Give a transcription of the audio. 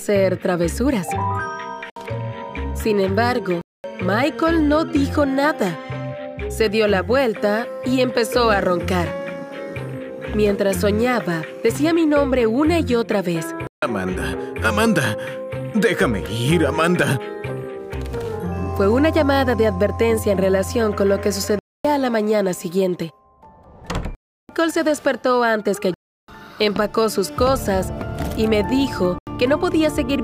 hacer travesuras. Sin embargo, Michael no dijo nada. Se dio la vuelta y empezó a roncar. Mientras soñaba, decía mi nombre una y otra vez. Amanda, Amanda, déjame ir, Amanda. Fue una llamada de advertencia en relación con lo que sucedería a la mañana siguiente. Michael se despertó antes que empacó sus cosas y me dijo que no podía seguir